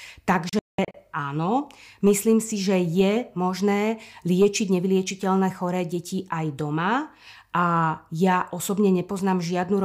Takže áno, myslím si, že je možné liečiť nevyliečiteľné choré deti aj doma a ja osobne nepoznám žiadnu